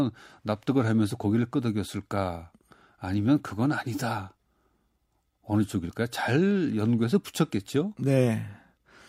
납득을 하면서 고개를 끄덕였을까? 아니면 그건 아니다. 어느 쪽일까요? 잘 연구해서 붙였겠죠? 네.